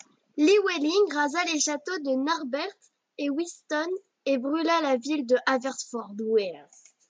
Llywelyn rasa les châteaux de Narberth et Wiston et brûla la ville de Haverfordwest.